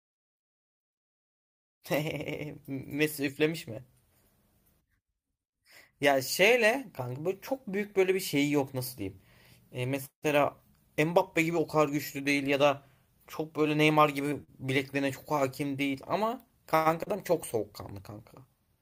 Messi üflemiş mi? Ya şeyle kanka böyle çok büyük böyle bir şeyi yok nasıl diyeyim. E, mesela Mbappe gibi o kadar güçlü değil ya da çok böyle Neymar gibi bileklerine çok hakim değil ama kanka adam çok soğukkanlı kanka.